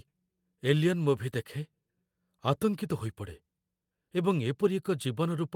"alien" movie ଦେଖେ, ଆତଙ୍କିତ ହୋଇପଡ଼େ ଏବଂ ଏପରି ଏକ ଜୀବନ ରୂପ